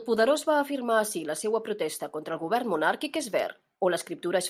Totpoderós va afirmar ací la seua protesta contra el govern monàrquic és ver, o l'escriptura